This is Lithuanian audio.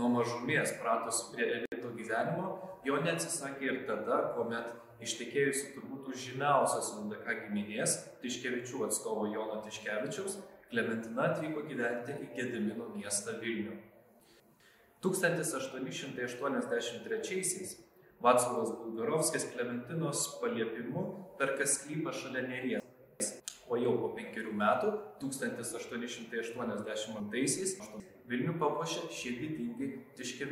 nuo mažumės pratosi prie elito gyvenimo, jo neatsisakė ir tada, kuomet ištekėjusi turbūt už žymiausios LDK giminės, Tiškevičių atstovo Jono Tiškevičiaus, Klementina atvyko gyventi į Gedimino miestą Vilnių. 1883-aisiais Vaclavas Bulgarovskis Klementinos paliepimu perka sklypą šalia Neries, o jau po penkerių metų, 1888-aisiais, Vilnių papuošė šie didingi Tiškevičių